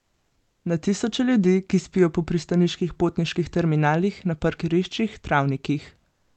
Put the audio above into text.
Na tisoče ljudi, ki spijo po pristaniških potniških terminalih, na parkiriščih, travnikih.